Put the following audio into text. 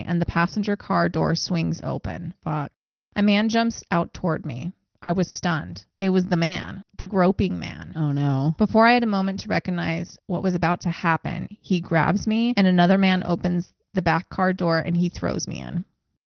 and the passenger car door swings open. Fuck. A man jumps out toward me. I was stunned. It was the man, the groping man. Oh no. Before I had a moment to recognize what was about to happen, he grabs me and another man opens the back car door and he throws me in.